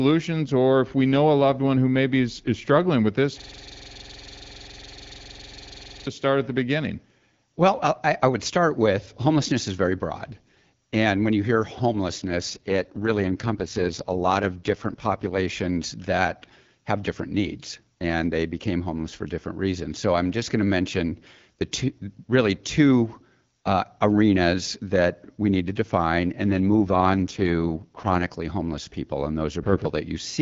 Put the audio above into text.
solutions, or if we know a loved one who maybe is, is struggling with this, just start at the beginning. Well, I, I would start with homelessness is very broad. And when you hear homelessness, it really encompasses a lot of different populations that have different needs and they became homeless for different reasons. So I'm just going to mention the two, really two uh, arenas that we need to define and then move on to chronically homeless people. And those are Perfect. people that you